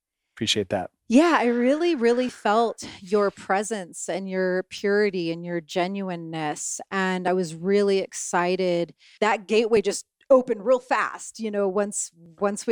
appreciate that yeah i really really felt your presence and your purity and your genuineness and i was really excited that gateway just open real fast you know once once we